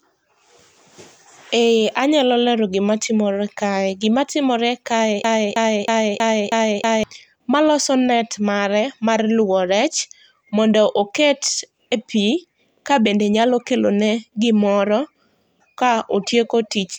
Eeeh anyalo lero gima timore kae, gima timore kae maloso net mare mar luwo rech mondo oket e pii kabende nyalo kelone gimoro ka otieko tich,